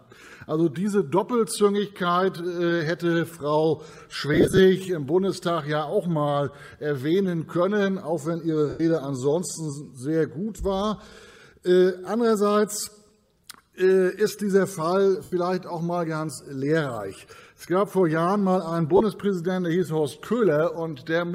Also diese Doppelzüngigkeit äh, hätte Frau Schwesig im Bundestag ja auch mal erwähnen können, auch wenn ihre Rede ansonsten sehr gut war. Andererseits äh, ist dieser Fall vielleicht auch mal ganz lehrreich. Es gab vor Jahren mal einen Bundespräsidenten, der hieß Horst Köhler, und der